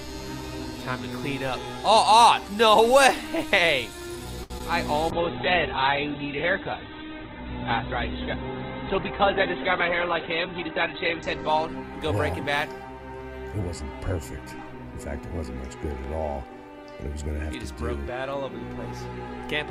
time to clean up. Oh, oh no way! I almost said I need a haircut after I described. So because I described my hair like him, he decided to shave his head bald and go well, Breaking Bad. It wasn't perfect. In fact, it wasn't much good at all. But it was gonna have he to. He just do. broke bad all over the place. Can't